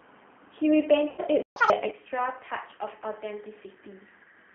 he repainted it for that extra touch of authenticity